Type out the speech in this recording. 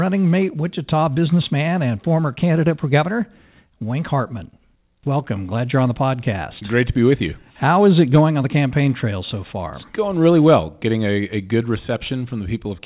running mate Wichita businessman and former candidate for governor Wink Hartman. Welcome. Glad you're on the podcast. Great to be with you. How is it going on the campaign trail so far? It's going really well. Getting a, a good reception from the people of